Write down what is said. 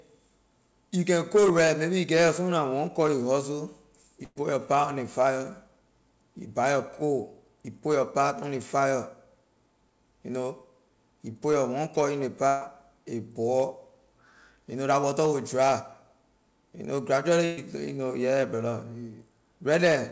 you can cook rice maybe you get your some kind na one cup you hustle you put your pot on ley fire you buy your coal you put your part on ley fire you know you put your one cup in ley pot a boil you know la water will dry you know gradually yeah brother right the